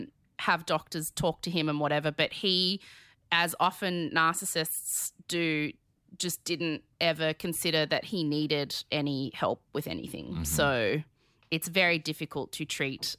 have doctors talk to him and whatever. But he, as often narcissists do, just didn't ever consider that he needed any help with anything. Mm-hmm. So it's very difficult to treat